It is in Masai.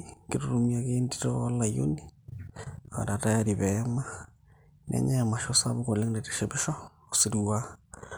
keitutumi ake entito olayioni oora tayari pee eyama nenyai emasho sapuk oleng' naitishipisho osirua